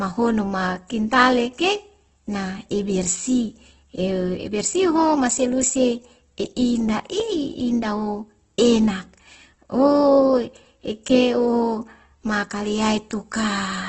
mahono ma kintale ke na ebersi ewewe ebersi ho maselusi e e'inda i inda o enak o eke'o makaliae tuka